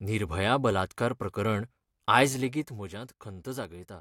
निर्भया बलात्कार प्रकरण आयज लेगीत म्हज्यांत खंत जागयता.